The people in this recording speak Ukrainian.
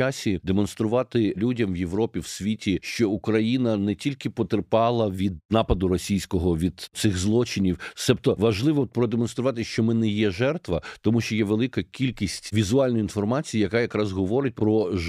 часі демонструвати людям в Європі в світі, що Україна не тільки потерпала від нападу російського від цих злочинів, себто важливо продемонструвати, що ми не є жертва, тому що є велика кількість візуальної інформації, яка якраз говорить про